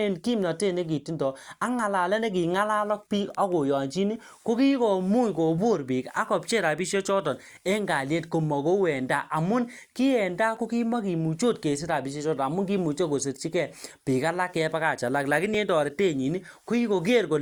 kimnotet nekitindoi ak ng'alalet neking'alal ak biik akoyonjin kokikoomuuch kobur biik akopchei rapishechoton eng' kaliet kamakou eng' tai amun ki en tai kokmakemuchei akot kesich rapishechoton amun kiimuchei kosirchigei biik alak kebakach alak lakini eng' toretenyin kokikoker kole